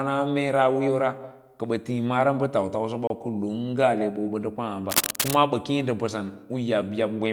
meera wiiyo ra kaba thio mara tautausara ra ale wo ban da kwa hamba kulunga ala wo ban dan kwa hamba kee mbasan in yab yba ngree